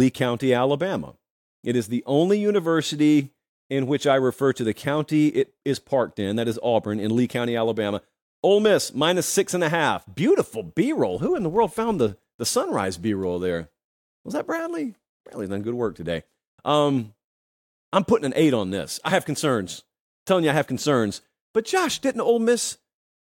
County, Alabama. It is the only university in which I refer to the county it is parked in. That is Auburn in Lee County, Alabama. Ole Miss minus six and a half. Beautiful B roll. Who in the world found the, the sunrise B roll there? Was that Bradley? Bradley's done good work today. Um, I'm putting an eight on this. I have concerns telling you I have concerns. But Josh, didn't Ole Miss,